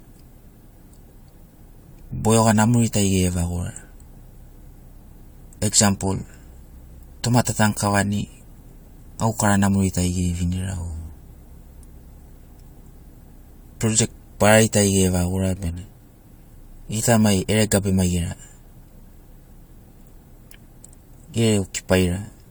boioga namori. tari gere vaga gora. Eksampol. toma ta tanu kavani gaukara namori tari gere vinira project barari tari gere vagora bena gita mai eregabe maigera gere. okiupaira